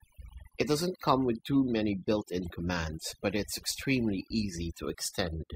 It doesn't come with too many built-in commands, but it's extremely easy to extend.